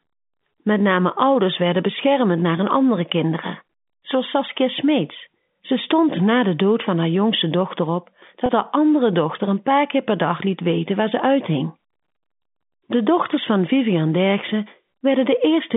Met name ouders werden beschermend naar hun andere kinderen. Zoals Saskia Smeets. Ze stond na de dood van haar jongste dochter op dat haar andere dochter een paar keer per dag liet weten waar ze uithing. De dochters van Vivian Derksen werden de eerste